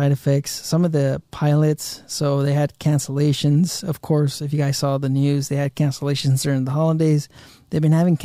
effects. Some of the pilots, so they had cancellations. Of course, if you guys saw the news, they had cancellations during the holidays. They've been having